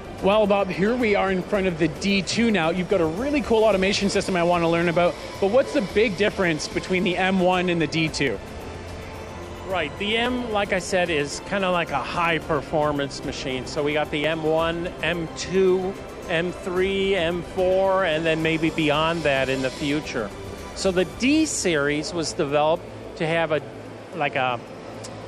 Well, Bob, here we are in front of the D2 now. You've got a really cool automation system I want to learn about, but what's the big difference between the M1 and the D2? Right, the M, like I said, is kind of like a high performance machine. So we got the M1, M2, M3, M4, and then maybe beyond that in the future. So the D series was developed to have a, like a